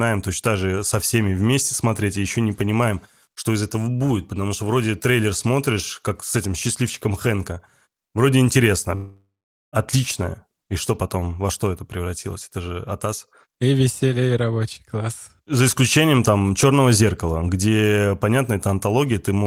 точно так же со всеми вместе смотреть, и еще не понимаем, что из этого будет, потому что вроде трейлер смотришь, как с этим счастливчиком Хэнка, вроде интересно, отличная, и что потом, во что это превратилось, это же Атас. И веселее и рабочий класс. За исключением там «Черного зеркала», где, понятно, это антология, ты